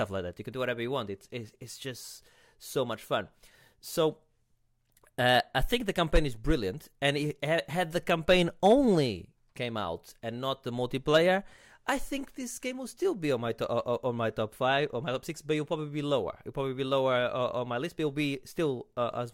stuff like that. You can do whatever you want. It's it's, it's just so much fun. So uh, I think the campaign is brilliant. And it, had the campaign only came out and not the multiplayer, I think this game will still be on my to- on my top five or my top six, but it'll probably be lower. It'll probably be lower uh, on my list, but it'll be still uh, as